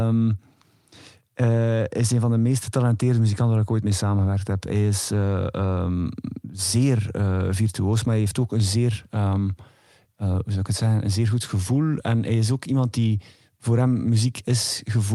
Ehm, uh, is een van de meest getalenteerde muzikanten waar ik ooit mee samengewerkt heb. Hij is eh, ehm, zeer eh, virtuoos, maar hij heeft ook een zeer, ehm, hoe zou ik het zeggen, een zeer goed gevoel. En hij is ook iemand die voor hem muziek is gevoel.